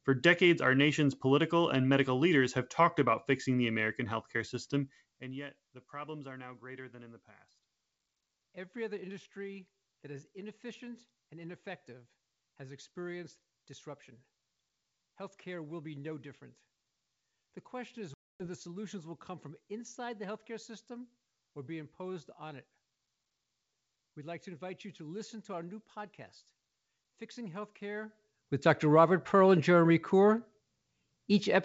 For decades, our nation's political and medical leaders have talked about fixing the American healthcare system, and yet the problems are now greater than in the past. Every other industry that is inefficient and ineffective has experienced disruption. Healthcare will be no different. The question is the solutions will come from inside the healthcare system or be imposed on it. We'd like to invite you to listen to our new podcast, Fixing Healthcare with Dr. Robert Pearl and Jeremy Corr. Each